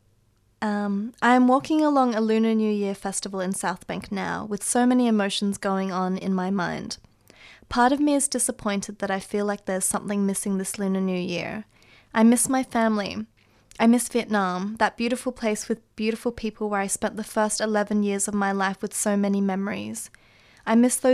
um, I am walking along a Lunar New Year festival in Southbank now with so many emotions going on in my mind. Part of me is disappointed that I feel like there's something missing this Lunar New Year. I miss my family. I miss Vietnam, that beautiful place with beautiful people where I spent the first 11 years of my life with so many memories. I miss those